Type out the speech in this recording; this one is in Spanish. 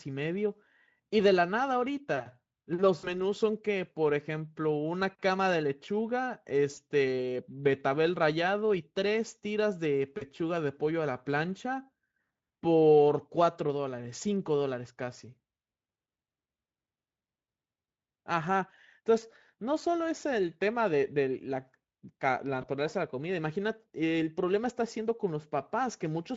y medio, y de la nada ahorita, los menús son que, por ejemplo, una cama de lechuga, este, betabel rallado y tres tiras de pechuga de pollo a la plancha por cuatro dólares, cinco dólares casi. Ajá. Entonces, no solo es el tema de, de la, ca- la naturaleza de la comida. Imagina, el problema está siendo con los papás, que muchos